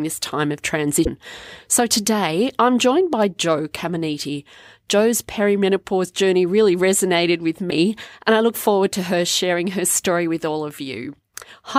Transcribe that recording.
this time of transition. So today, I'm joined by Jo Caminiti. Jo's perimenopause journey really resonated with me, and I look forward to her sharing her story with all of you. Hi,